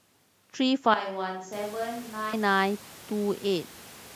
three five one seven nine nine two eight